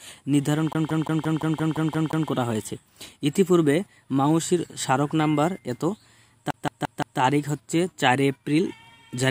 নির্ধারণ করা হয়েছে ইতিপূর্বে মাউসির স্মারক নাম্বার এত তারিখ হচ্ছে চার এপ্রিল